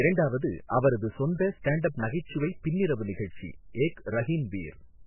இரண்டாவது அவரது சொந்த ஸ்டாண்ட் அப் நகைச்சுவை பின்னிரவு நிகழ்ச்சி ஏக் ரஹின் வீர்.